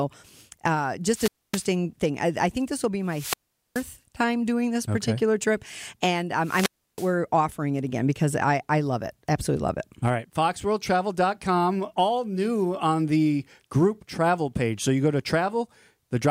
uh, just interesting thing. I, I think this will be time doing this particular okay. trip. And um, we're offering it again because I, I love it. Absolutely love it. All right. FoxWorldTravel.com, all new on the group travel page. So you go to travel. The